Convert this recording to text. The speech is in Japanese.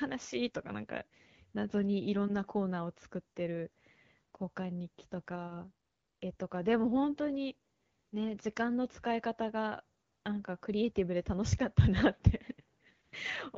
話とかなんか謎にいろんなコーナーを作ってる交換日記とか絵とかでも本当にね、時間の使い方がなんかクリエイティブで楽しかったなって